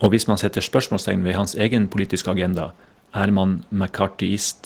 Og hvis man setter spørsmålstegn ved hans egen politiske agenda, er man mccarthyist.